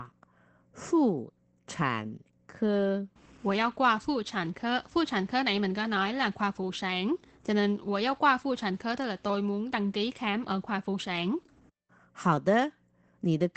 妇产科。我要挂妇产科. Phụ mình có nói là khoa phụ sản. Cho nên, 我要挂妇产科 tức là tôi muốn đăng ký khám ở khoa phụ sản. 好的，你的